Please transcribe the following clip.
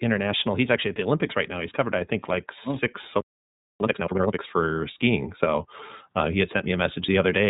international. He's actually at the Olympics right now. He's covered, I think, like oh. six Olympics now for Winter Olympics for skiing. So uh, he had sent me a message the other day